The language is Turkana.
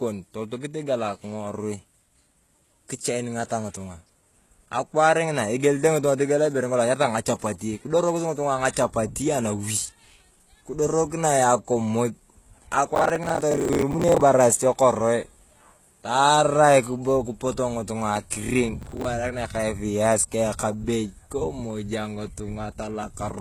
lukon togielak ng’irui, kichaining’ata ng'itung'a. Akwaar ng'iria egelete ng'itung'a togelaa ibere ni kolong anyarite ng’achapatii, kidorokis ng'itung'a ng'achapatii anawi, kidorokirioe akimuj. Akwaar ng'ina irumonio ibarasit ekoroe taarae kipoe kipotoo ng'itung'a akiring. Kiwakinoe kaa epias kaa ekabich kimuja ng'itung'a tolakaros.